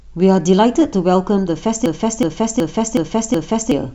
we are delighted to welcome the festive year